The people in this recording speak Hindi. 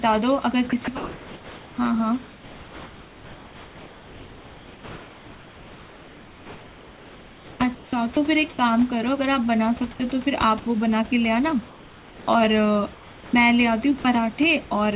बता दो अगर किसी को हाँ हाँ अच्छा तो फिर एक काम करो अगर आप बना सकते हो तो फिर आप वो बना के ले आना और अ, मैं ले आती हूँ पराठे और